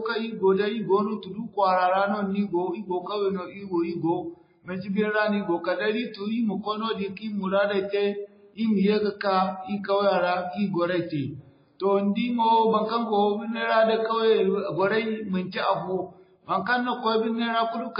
kaŋ ir go day ir go du kwaara ra ra noodin no ir go, ir go kauye no ir wo ir go manci birni ra no ir go kala day da ir tun ir ma koy noodin ka ir muraadey tey ka yee ka'ka ir kauya ra ka ir gwaray tey. Toh ni di mo baŋkaŋ go birni ra da kauye gwaray manci afoo, baŋkaŋ ni koy birni ra kulu